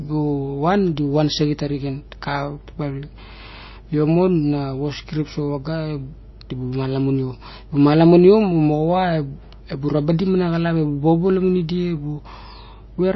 dibu van di van saxit arixen io mon na vos kirip sovaga dibu malamun iio di mala mun io mo aba ebuba radik mara dik maxalap bobo lamun die ver